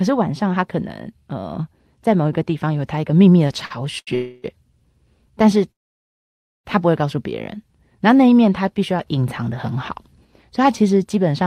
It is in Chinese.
是晚上他可能呃，在某一个地方有他一个秘密的巢穴，但是他不会告诉别人。然后那一面他必须要隐藏的很好。所以他其实基本上